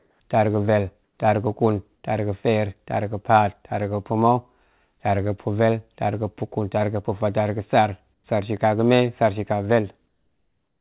taar ga̱vel taar ga̱ kun, taar ga̱ feer taar ga̱paat, taar ga̱ pa̱ma̱ taar ga̱ pa̱vel, taar ga̱ pa̱kun taar ga̱ pa̱faar, taar ga̱ tsar, tsar shika ga̱me tsar, shika vel